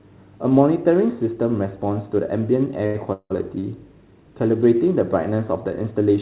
a monitoring system responds to the ambient air quality calibrating the brightness of the installation